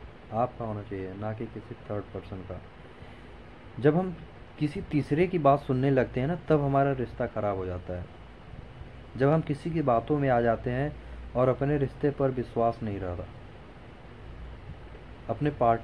आपका होना चाहिए ना कि किसी थर्ड पर्सन का जब हम किसी तीसरे की बात सुनने लगते हैं ना तब हमारा रिश्ता ख़राब हो जाता है जब हम किसी की बातों में आ जाते हैं और अपने रिश्ते पर विश्वास नहीं रहा अपने पार्टनर